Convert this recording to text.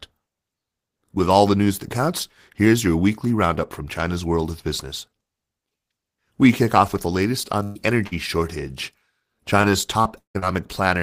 With all the news that counts, here's your weekly roundup from China's world of business. We kick off with the latest on the energy shortage. China's top economic planner